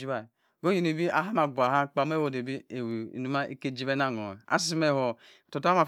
kijibah oyini be ahama abua hah akpah mawo odebi ewu yi keh isibah onun gho asimeh owo ototok